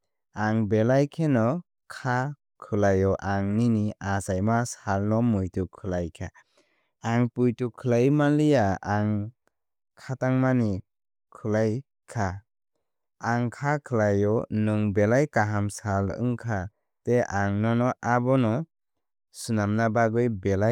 ang belai kheno kha khwlaio ang nini achaima salno muitu khwlaikha. Ang poito khwlaiwi manliya ang khatangmani khwlaikha. Ang kha khlaio nwng belai kaham sal wngkha tei ang nono abono swnamna bagwi belai